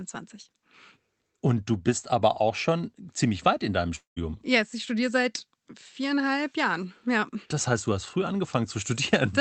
22. Und du bist aber auch schon ziemlich weit in deinem Studium. Yes, ich studiere seit viereinhalb Jahren, ja. Das heißt, du hast früh angefangen zu studieren.